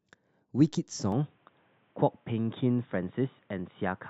Wykidd Song Kwok Peng Kin Francis and Sia